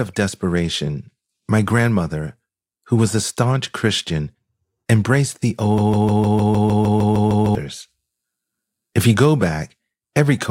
of desperation, my grandmother, who was a staunch Christian, embraced the old ancestors. If you go back, every